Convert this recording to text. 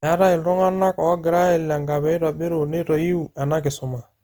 Meetai iltung'anak oogirai ailenga peeitobiru neitoyiu ena kisuma